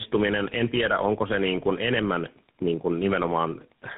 En tiedä, onko se niin kuin enemmän niin kuin nimenomaan